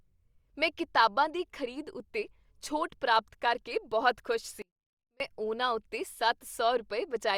ਮੈਂ ਕਿਤਾਬਾਂ ਦੀ ਖ਼ਰੀਦ ਉੱਤੇ ਛੋਟ ਪ੍ਰਾਪਤ ਕਰਕੇ ਬਹੁਤ ਖੁਸ਼ ਸੀ। ਮੈਂ ਉਨ੍ਹਾਂ ਉੱਤੇ ਸੱਤ ਸੌ ਰੁਪਏ, ਬਚਾਏ